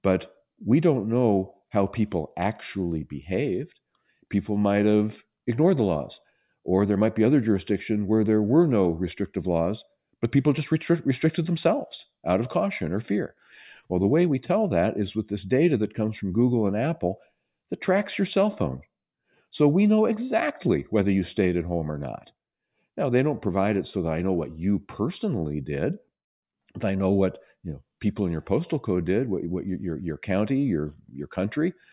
But we don't know how people actually behaved. People might have ignored the laws. Or there might be other jurisdictions where there were no restrictive laws but people just restricted themselves out of caution or fear. Well, the way we tell that is with this data that comes from Google and Apple that tracks your cell phone. So we know exactly whether you stayed at home or not. Now, they don't provide it so that I know what you personally did, but I know what you know, people in your postal code did, what, what your, your, your county, your, your country